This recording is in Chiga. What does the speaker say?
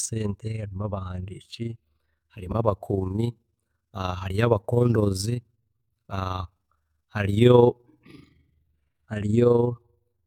besente, hariyo abahandiiki, hariyo abakuumi, hariyo abakondoozi, hariyo hariyo